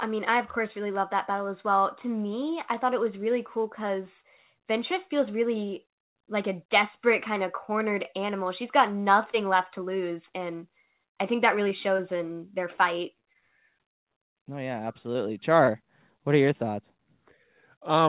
I mean, I of course really love that battle as well. To me, I thought it was really cool because Ventress feels really like a desperate kind of cornered animal. She's got nothing left to lose, and I think that really shows in their fight. No, oh, yeah, absolutely. Char, what are your thoughts? Um,